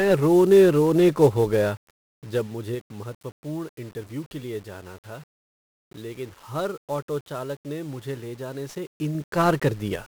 रोने रोने को हो गया जब मुझे एक महत्वपूर्ण इंटर्व्यू के लिए जाना था लेकिन हर ऑटो चालक ने मुझे ले जाने से इनकार कर दिया।